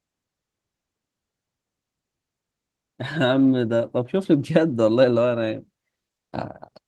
عم ده طب شوف لي بجد والله اللي هو انا ع-